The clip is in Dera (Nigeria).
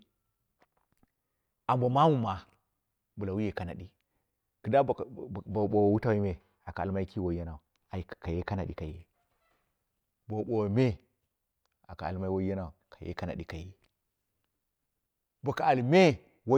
ambo mamu ma bɨlu wuye kanadi kɨda bowu bo bowu wutanyme aka almai ki wai yanau, kaye kanadi kai, bowu bowo me aka almai wai yana kaye kanadi kai, boku al me wai